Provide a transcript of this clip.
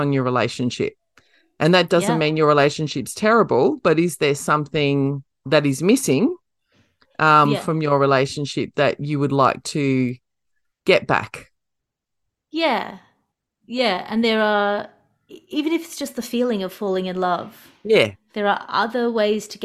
on your relationship. And that doesn't yeah. mean your relationship's terrible, but is there something that is missing um, yeah. from your relationship that you would like to get back. Yeah. Yeah. And there are, even if it's just the feeling of falling in love. Yeah. There are other ways to